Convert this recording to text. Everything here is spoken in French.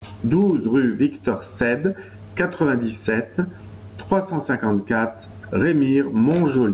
douze rue Victor Ceide, quatre-vingt-dix-sept, trois cent cinquante-quatre, Remire-Montjoly